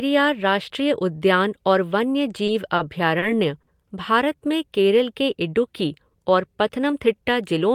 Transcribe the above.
पेरियार राष्ट्रीय उद्यान और वन्यजीव अभयारण्य भारत में केरल के इदूक्की और पथनमथिट्टा जिलों